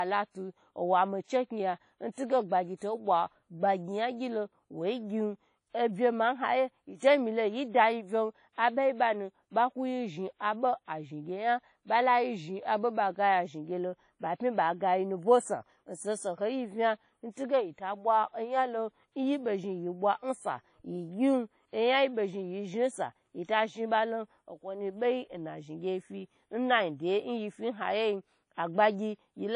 lala tu gye wami che kni ya ntige gbagyi to bwa gbagyi yan gyi lo woi gyin obye ma nha yiye to milo yi da yi byen abo yi banu ba kuyi zhn abo azhigye yan ba layi zhn abo ba ga yi azhn gyelo ba pyi ba ga yi nubwo sna nbo ho soho yi vna nge yi bwa oyamlo yi bo zhn yi bwa nsa yi gyin oyan yi bo zhn yi zhn sa yita zhn balo okwo beyi na zhn gyi fi na zhn deye yi fa yeyin agbagyi yila